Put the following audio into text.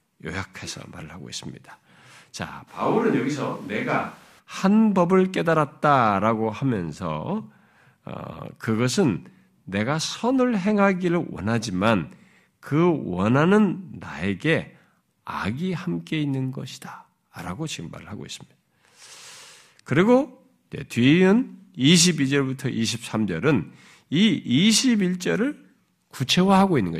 요약해서 말을 하고 있습니다. 자, 바울은 여기서 내가 한 법을 깨달았다라고 하면서 어, 그것은 내가 선을 행하기를 원하지만 그 원하는 나에게 악이 함께 있는 것이다. 라고 지금 말을 하고 있습니다. 그리고 뒤은 22절부터 23절은 이 21절을 구체화하고 있는